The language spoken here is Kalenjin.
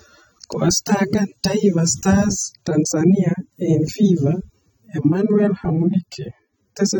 Koistakan Taifa Stars Tanzania eng Fifa Emmanuel Amunike-tesetai